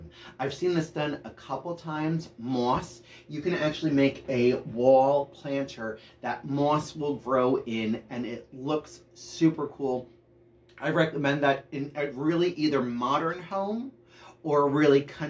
I've seen this done a couple times, moss. You can actually make a wall planter that moss will grow in and it looks super cool. I recommend that in a really either modern home or really country